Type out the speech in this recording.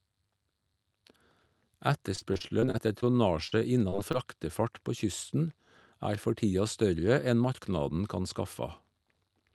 Etterspørselen etter tonnasje innan fraktefart på kysten er for tida større enn marknaden kan skaffa.